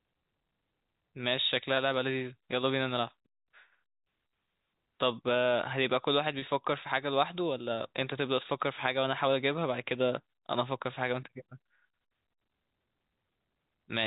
ماشي شكلها لعبة لذيذة يلا بينا نلعب طب آه، هيبقى كل واحد بيفكر في حاجة لوحده ولا انت تبدأ تفكر في حاجة وانا احاول اجيبها بعد كده انا افكر في حاجة وانت تجيبها